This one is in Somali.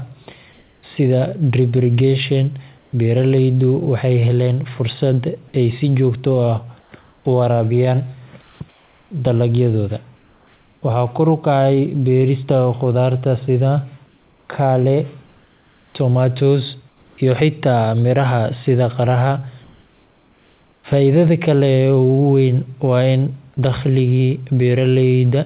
sida drip irrigation, beeraleydu waxay heleen fursad ay si joogto ah u waraabiyaan dalagyadooda. Waxaa kor u kacay beerista khudaarta sida kale, tomatoes, iyo xitaa miraha sida qaraha. Faa’iidada kale ee ugu weyn waa in dakhligii beeraleyda